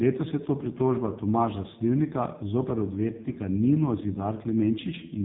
Letos je to pritožba Tomaža Slivnika zoper odvetnika Nino Zidar Klemenčič in